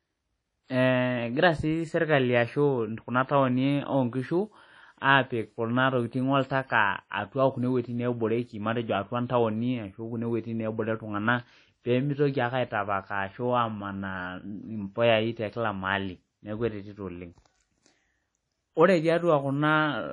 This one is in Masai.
ee egira si serkali ashu kuna tauni obkishu apik kuna tokitin oltaka atua kuna tauni ashu kuna wuetin nebore ltunganak pemitoki amanaa mpuyai tekila maali neaku eretito oleng ore tiatua